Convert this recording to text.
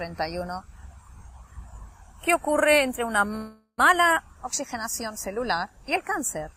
¿Qué ocurre entre una mala oxigenación celular y el cáncer.